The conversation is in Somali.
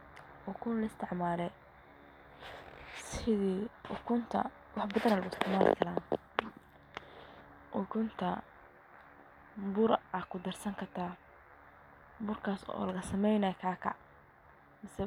wax badan aya loisticmali karta oo kasameyni karta waxa